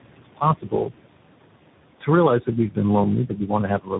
it's possible to realize that we've been lonely, that we want to have a